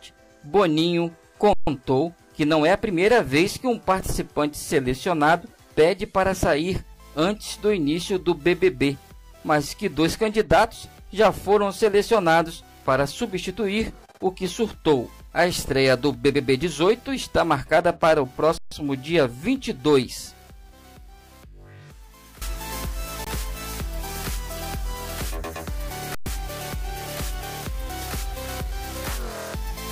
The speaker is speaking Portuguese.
Boninho contou que não é a primeira vez que um participante selecionado pede para sair antes do início do BBB, mas que dois candidatos já foram selecionados para substituir o que surtou. A estreia do BBB 18 está marcada para o próximo dia 22.